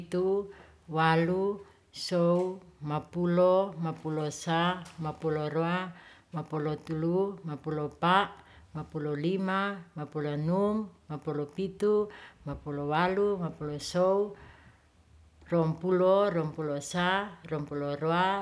pitu, walu, sou, mapulo, mapulo sa, mapulo roa, mapulo telu, mapulo pa', mapulo lima, mapulo num, mapulo pitu, mapulo walu, mapulo sou, rompulo, rompulo sa, rompulo roa,